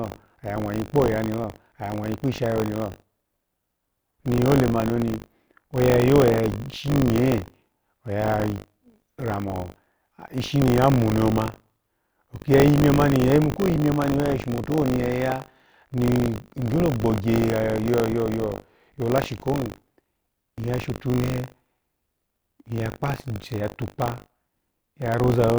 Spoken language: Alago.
oya mwanyi kpoyanilo, oya mwanyi kpo ishayi onilo, ni olemani, oya yo ishinye oya ra mo ishi ni amu niyoma, ya yimiya mani, nya gimu ko yimiyu mani oya shomotu, owoni nya ya ni owonbi igyo gbogye yo yo yo yo olashikohi, iya shotunehe, iya kpasuse yatukpa, ya roza